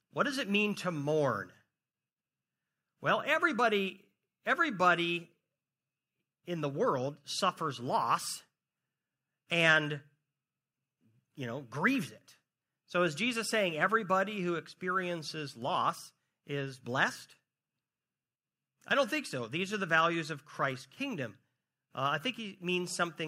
What does it mean to mourn? Well, everybody, everybody in the world suffers loss and you know grieves it. So is Jesus saying everybody who experiences loss is blessed? I don't think so. These are the values of Christ's kingdom. Uh, I think he means something